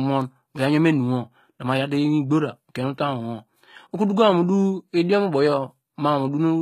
mu yaw yon mu enuwo yanwate iwigbora kiete utain wowo ukro duko mamu udow idiom ubow yor